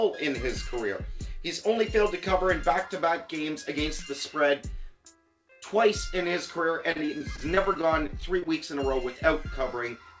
in his career. He's only failed to cover in back-to-back games against the spread twice in his career and he's never gone 3 weeks in a row without covering